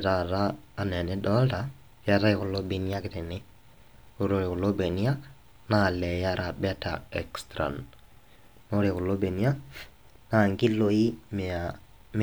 taata anaa enidolta, keetae kulo benia tene , ore kulo benia naa ile yara bela extran , ore kulo benia naa nkiloi mia ,